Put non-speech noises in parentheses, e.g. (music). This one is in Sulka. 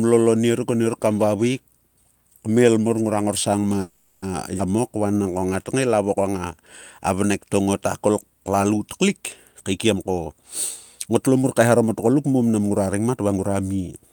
lolo nieruk onieruk kam vavaeik kmel mor ngrua ngorsang ma yomok, vanangko ngat ngae la vokong a (hesitation) vnek to ngota kol klalout klik kaikiem ko ngot lo mur kaeharom o tgduk mo mnum ngora rengmat va ngora mie.